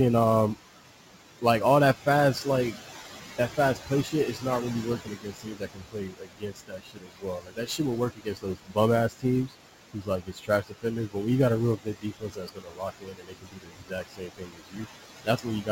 um, like all that fast like that fast play shit is not really working against teams that can play against that shit as well. Like that shit will work against those bum ass teams who's like just trash defenders. But when you got a real good defense that's gonna lock in and they can do the exact same thing as you, that's when you